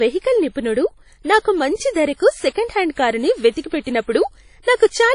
vehicle నిపుణుడు నాకు మంచి ధరకు సెకండ్ హ్యాండ్ కారుని వెతికిపెట్టినప్పుడు నాకు చాలా